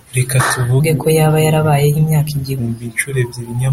Reka tuvuge ko yaba yarabayeho imyaka igihumbi incuro ebyiri